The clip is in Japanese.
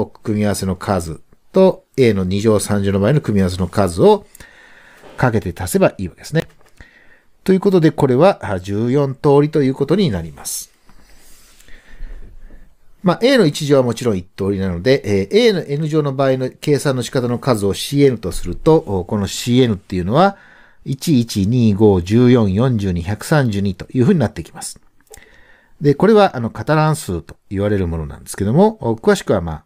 組み合わせの数と a の2乗3乗の場合の組み合わせの数をかけて足せばいいわけですね。ということで、これは14通りということになります。まあ、A の1乗はもちろん1通りなので、え A の N 乗の場合の計算の仕方の数を Cn とすると、この Cn っていうのは、1125144232というふうになってきます。で、これはあのカタラン数と言われるものなんですけども、詳しくはまあ